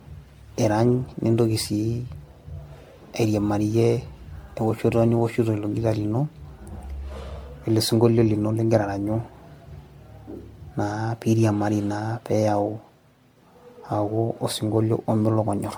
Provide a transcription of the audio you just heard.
irany ,nintoki sii airimarie eoshoto nioshito ilo guitar lino, we ele sinkolio lino lingira aranyu naa piriamari naa peyau osinkolio omelok onyor